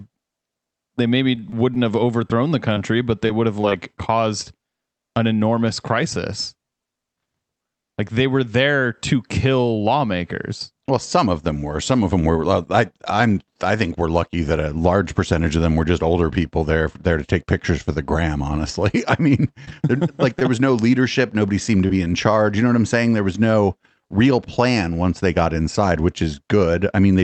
they maybe wouldn't have overthrown the country, but they would have like caused an enormous crisis. Like they were there to kill lawmakers. Well, some of them were. Some of them were. I, I'm. I think we're lucky that a large percentage of them were just older people there there to take pictures for the gram. Honestly, I mean, like there was no leadership. Nobody seemed to be in charge. You know what I'm saying? There was no real plan once they got inside, which is good. I mean, they